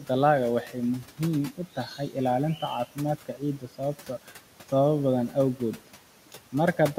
dalagga waxay muhiim u tahay ilaalinta caafimaadka ciidda sababo badan awgood. Marka